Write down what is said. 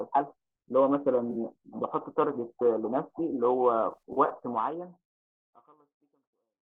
الحل اللي هو مثلا بحط تارجت لنفسي اللي هو وقت معين اخلص فيه كام سؤال